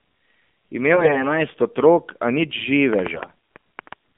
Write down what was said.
Imel je enajst otrok, a nič živeža.